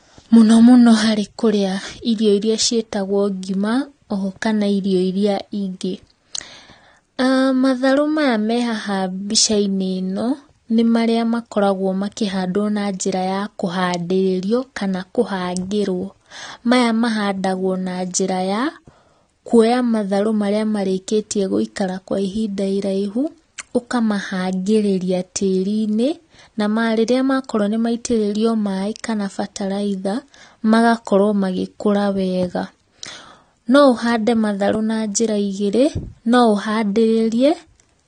mũno mũno kũrĩa irio irĩa ciĩtagwo ngima oho kana irio iria ingĩ. Matharũ maya me haha mbica-inĩ ĩno nĩ marĩa makoragwo makĩhandwo na njĩra ya kũhandĩrĩrio kana kũhangĩrwo. Maya mahandagwo na njĩra ya kuoya matharũ marĩa marĩkĩtie gũikara kwa ihinda iraihu ũkamahangĩrĩria tĩrinĩ na rĩrĩa makorwo nĩ maitĩrĩrio maĩ kana bataraitha magakorwo magĩkũra wega. No ũhande matharũ na njĩra igĩrĩ, no ũhandĩrĩrie,